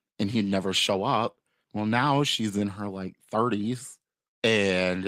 and he'd never show up. Well, now she's in her like 30s and